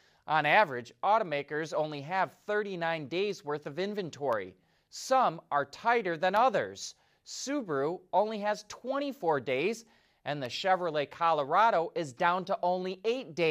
On average, automakers only have 39 days worth of inventory. Some are tighter than others. Subaru only has 24 days, and the Chevrolet Colorado is down to only 8